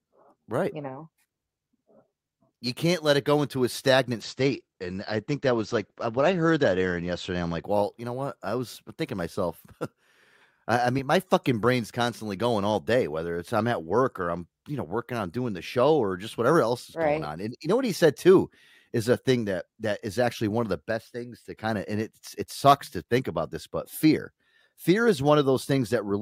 Right. You know, you can't let it go into a stagnant state. And I think that was like uh, when I heard that, Aaron, yesterday. I'm like, well, you know what? I was thinking myself. I mean, my fucking brain's constantly going all day, whether it's I'm at work or I'm, you know, working on doing the show or just whatever else is right. going on. And you know what he said too is a thing that that is actually one of the best things to kind of and it's it sucks to think about this, but fear. Fear is one of those things that